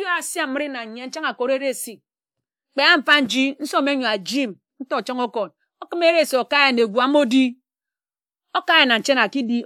ase amire na áyen chan̄ akora eresi kpe a mfa nji nshōme n̄yo aji m ntor chan̄ okord. okim eresi okae na egū amo di, okae na nchen aki di